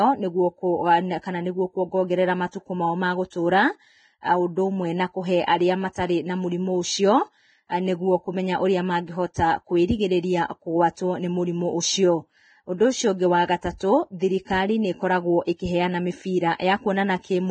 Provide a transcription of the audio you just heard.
nĩguo kuongongerera matuko mao ma gũtũra. O ũndũ ũmwe na kũhe arĩa matarĩ na mũrimũ ũcio, nĩguo mamenye ũrĩa mangĩhota kwĩrigĩrĩria kũgwatwo nĩ mũrimũ ũcio. Ũndũ ũcio ũngĩ wa gatatũ, thirikari nĩkoragwo ĩkĩheyana mĩbira ya kuonana kĩmwĩrĩ,